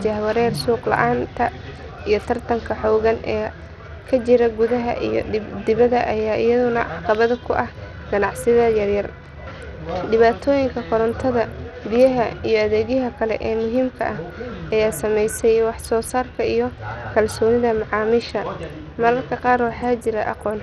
jahawareer. Suuq la’aanta iyo tartanka xooggan ee ka jira gudaha iyo dibadda ayaa iyaduna caqabad ku ah ganacsiyada yaryar. Dhibaatooyinka korontada, biyaha iyo adeegyada kale ee muhiimka ah ayaa saameeya wax soo saarka iyo kalsoonida macaamiisha. Mararka qaar waxaa jira aqoon